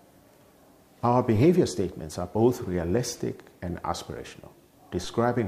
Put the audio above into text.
Our behavior statements are both realistic and aspirational, describing